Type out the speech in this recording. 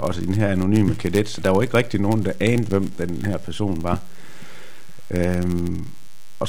også den her anonyme kadet, så der var ikke rigtig nogen, der anede, hvem den her person var. Øhm, og